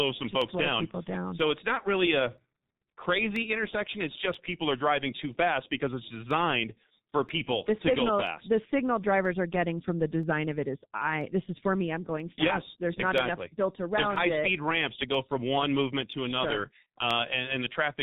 some just folks slow down. down. So it's not really a crazy intersection. It's just people are driving too fast because it's designed for people the to signal, go fast. The signal drivers are getting from the design of it is I this is for me, I'm going fast. Yes, There's not exactly. enough built around. There's high it. speed ramps to go from one movement to another. Sure. Uh, and, and, the traffic